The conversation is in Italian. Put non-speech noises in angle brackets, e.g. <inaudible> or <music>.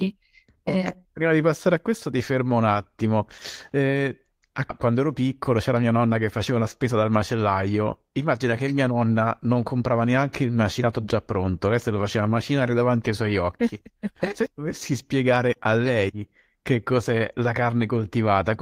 Eh. Prima di passare a questo ti fermo un attimo. Eh, a quando ero piccolo, c'era mia nonna che faceva la spesa dal macellaio. Immagina che mia nonna non comprava neanche il macinato già pronto, lei se lo faceva macinare davanti ai suoi occhi. <laughs> se dovessi spiegare a lei che cos'è la carne coltivata,